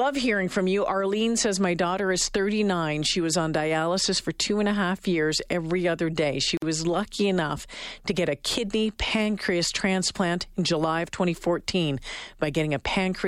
Love hearing from you. Arlene says, My daughter is 39. She was on dialysis for two and a half years every other day. She was lucky enough to get a kidney pancreas transplant in July of 2014. By getting a pancreas,